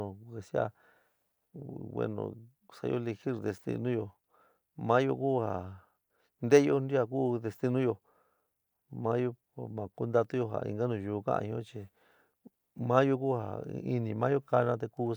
que sea bueno sa'ayo elegir destɨnuyo ma'ayo ku jaá nteéyo ntía ku destɨnuyo maáyo ma kuntátuyo ja ɨnka nayɨu ka'an jin'ó chi mayo ku ja ɨnɨ maáyo kaána te ku